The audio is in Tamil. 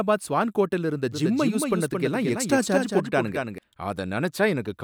ஸ்வான்க் ஹோட்டல்ல இருந்த ஜிம்ம யூஸ் பண்ணதுக்கு எல்லாம் எக்ஸ்ட்ரா சார்ஜ் போட்டானுங்க, அத நனைச்சா எனக்குக்